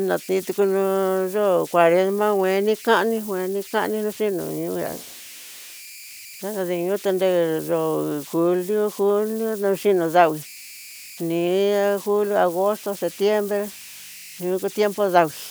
xatinakuiti yó cuaresma, kueni ani kueni kaninró xhi no nro ya'á, nadanri nió tu nreyo, junio, julio naxhino davii ni julio agosto septiembre yuku tiempo davii